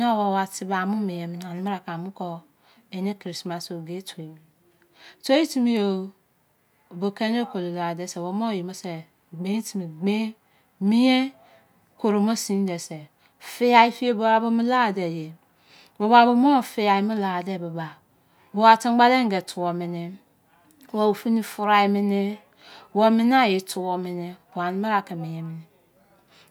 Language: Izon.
wou wa tebe amu miea mene ani bra ko eni christmas. oge tei mene toi timi yoo bo kine okolo lade se boba, mo ye bo se gbein timi gbein sin mien timi mien sin koro mo sine be, fiya fe omu la deye! Owa bo mu fiya bo lade boba, wa atamgbala ange tuo mene. owo ofoni fry mene. owo mena ye two mene ane bra ke mien mene